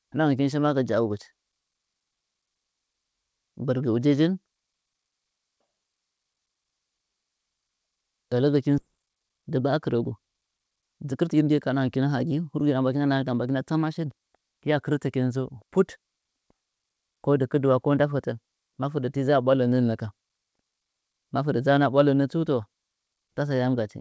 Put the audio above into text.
ndt’ɗa ngɚ kin shima gafɚ jaugachi gbɚrgɨ ujijih ɚlɚgɨkɨn dɨggba a kɨrɚgu dzɨ kɨrttkin gtye ka ndɨɗa hagɨkuru a mbaktu naha tsama shin hɨya kɨrtɨkɨn tsu put ko dɨkɨdɨwa ko nda fetɚn nɚka ma fɚdɚ dzanɚ a ɓwa lɚnɚ tsu to tasɚ aya gachi